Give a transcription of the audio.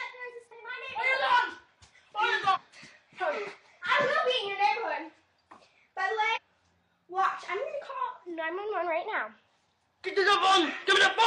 Watch, I'm gonna call 911 right now. Get the phone! Give the